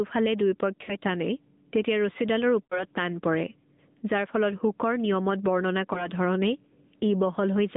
দুয়োফালে দুয়োপক্ষই টানে, তেতিয়া ৰছীডালৰ ওপৰত টান পৰে, যাৰ ফলত হুকৰ নিয়মত বৰ্ণনা ধৰণে ই বহল হৈ